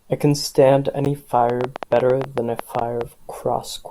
I can stand any fire better than a fire of cross